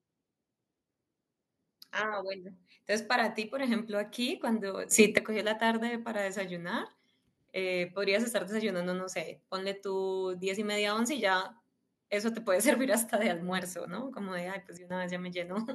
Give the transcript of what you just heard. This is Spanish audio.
Ah, bueno. Entonces, para ti, por ejemplo, aquí, cuando si te cogió la tarde para desayunar, eh, podrías estar desayunando, no sé, ponle tú 10 y media, 11 y ya eso te puede servir hasta de almuerzo, ¿no? Como de, ay, pues de una vez ya me lleno